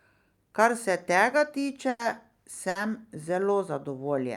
Kar se tega tiče, sem zelo zadovoljen.